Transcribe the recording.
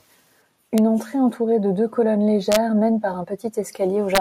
Une entrée entourée de deux colonnes légères mène par un petit escalier au